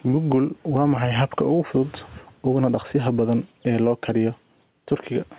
google waa maxay habka ugu fudud uguna dhaqsiyaha badan ee loo kariyo turkiga